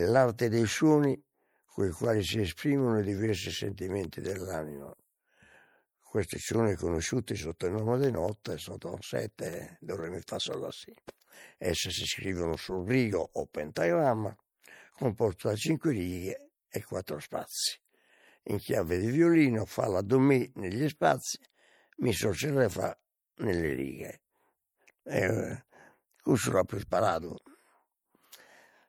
l'arte dei suoni coi quali si esprimono i diversi sentimenti dell'anima, questi sono riconosciuti sotto il nome di note sotto sette do re mi fa sol la si, esse si scrivono su rigo o pentagramma, comporta cinque righe e quattro spazi, in chiave di violino fa la do mi negli spazi, mi sol si re fa nelle righe, cussu l'apo imparadu